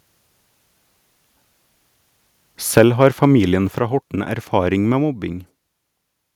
Selv har familien fra Horten erfaring med mobbing.